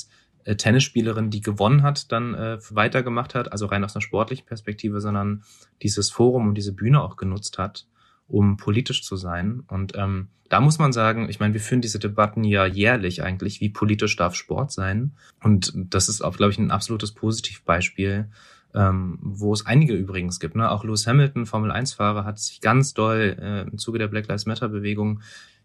äh, Tennisspielerin, die gewonnen hat, dann äh, weitergemacht hat, also rein aus einer sportlichen Perspektive, sondern dieses Forum und diese Bühne auch genutzt hat, um politisch zu sein. Und ähm, da muss man sagen, ich meine, wir führen diese Debatten ja jährlich eigentlich, wie politisch darf Sport sein? Und das ist auch, glaube ich, ein absolutes Positivbeispiel ähm, wo es einige übrigens gibt. Ne? Auch Lewis Hamilton, Formel-1-Fahrer, hat sich ganz doll äh, im Zuge der Black Lives Matter-Bewegung